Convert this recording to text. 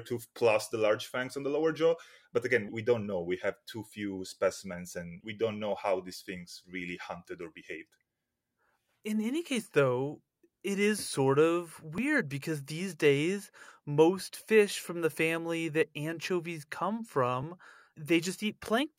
tooth plus the large fangs on the lower jaw. But again, we don't know. We have too few specimens and we don't know how these things really hunted or behaved. In any case, though, it is sort of weird because these days most fish from the family that anchovies come from they just eat plankton.